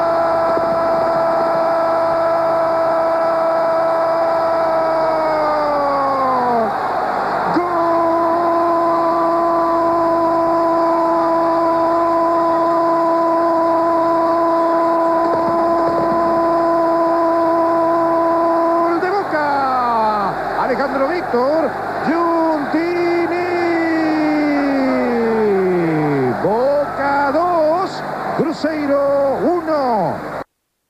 Alejandro Víctor Giuntini. Boca 2, Cruzeiro 1.